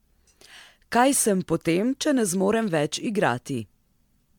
Kaj sem potem, če ne zmorem več igrati?